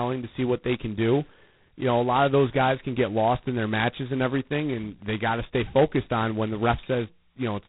telling to see what they can do. You know, a lot of those guys can get lost in their matches and everything, and they got to stay focused on when the ref says you know, it's